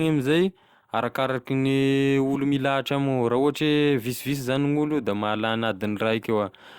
amzay da arakaraky gne olo milahatra amignao raha ohatry hoe visivisy zagny gn'olo da mahalany adiny raiky eo ah